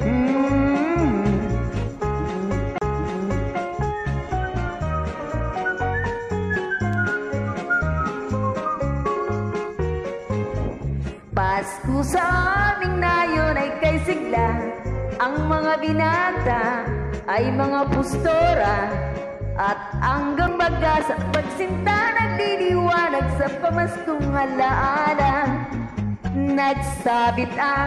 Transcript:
Pasko sa aming nayon ay kay sigla Ang mga binata ay mga pustora At ang kong baga sa pagsinta Nagdiliwanag sa pamaskong alaala Nagsabit ang